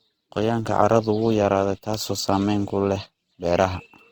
Qoyaanka carradu wuu yaraaday, taasoo saameyn ku leh beeraha.